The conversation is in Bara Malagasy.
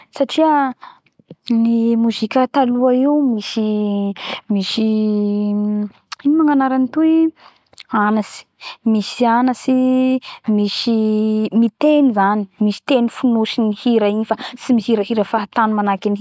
satria ny mozika taloha io misy, misy, ino moa gnanarany toy anatsy! misy anatsy misy miteny zany misy teny fonosiny hirahira iny fa tsy mhirahira fahatany manahaky ny